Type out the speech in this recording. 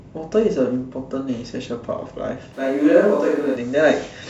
water is an important and essential part of life like you don't have water you cannot do anything